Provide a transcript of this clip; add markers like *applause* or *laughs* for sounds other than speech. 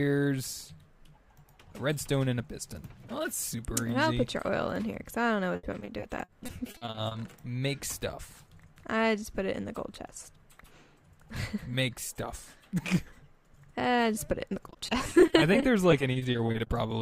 gears, redstone, and a piston. Well, that's super easy. I'll put your oil in here because I don't know what you want me to do with that. *laughs* um, make stuff. I just put it in the gold chest. make stuff. *laughs* Uh, just put it in the gold chest. I think *laughs* there's like an easier way to probably